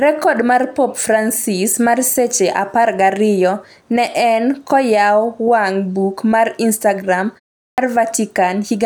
rekod mar pop francis mar seche 12 ne en koyawo wang buk mar instagram mar Vatican higa